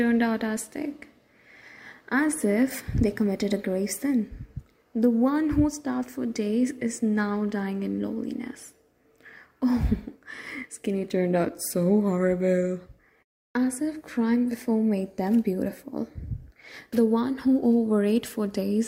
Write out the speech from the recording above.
turned out as thick, as if they committed a grave sin. The one who starved for days is now dying in loneliness. Oh, Skinny turned out so horrible. As if crime before made them beautiful. The one who overate for days